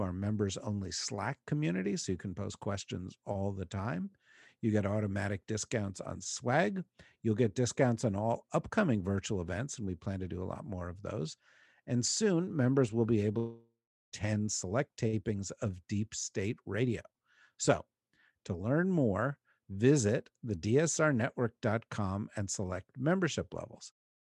our members only Slack community, so you can post questions all the time. You get automatic discounts on swag. You'll get discounts on all upcoming virtual events, and we plan to do a lot more of those. And soon, members will be able to attend select tapings of Deep State Radio. So, to learn more, visit thedsrnetwork.com and select membership levels.